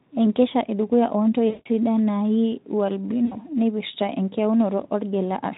Enkesha edukuya ontoyie sidan nayii ualbino neipirta enkitayunoto orgela ashu